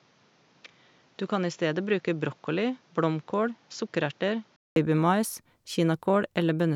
Du kan i stedet bruke brokkoli, blomkål, sukkererter, babymais, kinakål eller